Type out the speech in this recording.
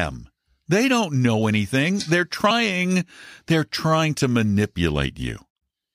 They don't know anything. They're trying they're trying to manipulate you.